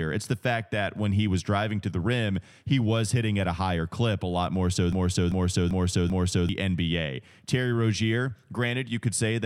year. It's the fact that when he was driving to the rim, he was hitting at a higher clip, a lot more so the NBA. Terry Rozier, granted, you could say that